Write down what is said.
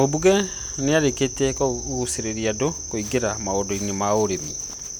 Mumbunge nĩ arĩkĩtie kũgucĩrĩria andũ kũingĩra maũndũ-inĩ ma ũrĩmi